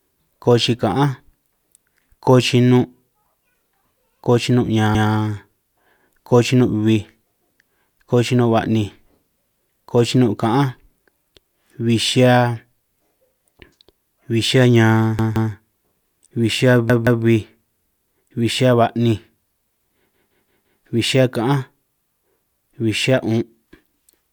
ko chikan'ánj, ko chinun', ko chinun' ñan, ko chinun' bbij, ko chinun' ba'ninj, ko chinun' kaanj, bbij xihia, bbij xihia ñan, bbij xihia bij, bij xihia ba'ninj, bij xihia kaanj, bij xihia 'un',